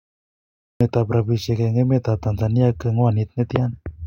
rekunetab robishiek eng emetab Tanzania kengwan netian?